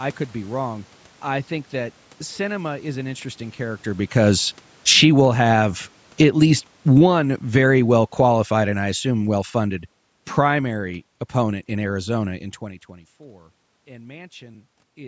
I could be wrong. I think that Sinema is an interesting character because she will have at least one very well qualified and I assume well funded primary opponent in Arizona in 2024. And Manchin